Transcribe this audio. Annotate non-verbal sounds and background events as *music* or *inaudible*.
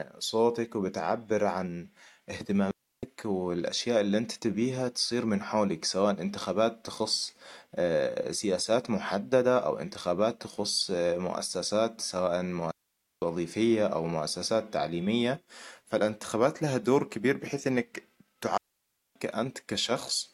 صوتك وبتعبر عن إهتماماتك والأشياء اللي انت تبيها تصير من حولك سواء إنتخابات تخص *hesitation* سياسات محددة او انتخابات تخص مؤسسات سواء مؤسسات وظيفية أومؤسسات تعليمية فالأنتخابات لها دور كبير بحيث إنك تعبر عنك أنت كشخص